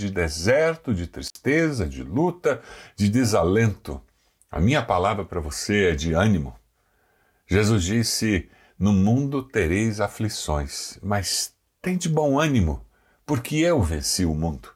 de deserto, de tristeza, de luta, de desalento, a minha palavra para você é de ânimo. Jesus disse: No mundo tereis aflições, mas tente bom ânimo, porque eu venci o mundo.